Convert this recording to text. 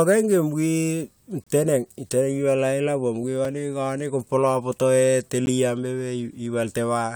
geng-ge muge teneng teneng ima la elamua muge banoi gane gompola poto-e teleambene ima el tema